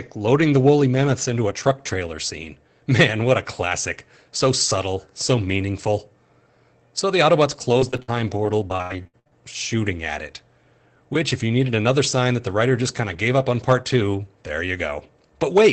loading the woolly mammoths into a truck trailer scene. Man, what a classic. So subtle, so meaningful. So the Autobots close the time portal by shooting at it. Which, if you needed another sign that the writer just kind of gave up on part two, there you go. But wait,